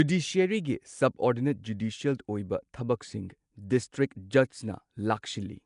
ꯖꯨꯗꯤꯁꯤꯌꯔꯤꯒꯤ subordinate judicial ꯑꯣꯏꯕ ꯊꯕꯛꯁꯤꯡ district ꯖꯖꯅ ꯂꯥꯛꯁꯤꯜꯂꯤ꯫